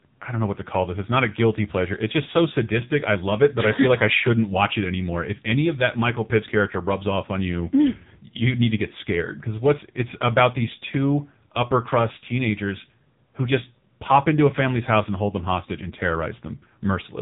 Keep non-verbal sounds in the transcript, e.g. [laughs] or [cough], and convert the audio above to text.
I don't know what to call this. It's not a guilty pleasure. It's just so sadistic. I love it, but I feel like I [laughs] shouldn't watch it anymore. If any of that Michael Pitt's character rubs off on you, [laughs] you need to get scared because what's it's about these two upper crust teenagers who just pop into a family's house and hold them hostage and terrorize them mercilessly